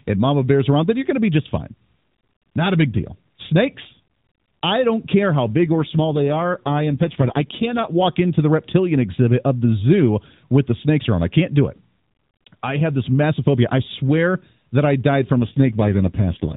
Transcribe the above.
and mama bears around, then you're going to be just fine. Not a big deal. Snakes, I don't care how big or small they are. I am petrified. I cannot walk into the reptilian exhibit of the zoo with the snakes around. I can't do it. I have this massive phobia. I swear that I died from a snake bite in a past